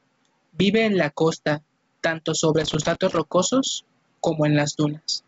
Vive en la costa tanto sobre sustratos rocosos como en las dunas.